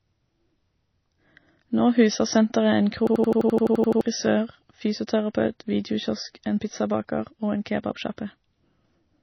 Nå huser senteret en kro, frisør, fysioterapeut, videokiosk, en pizzabaker og en kebabsjappe.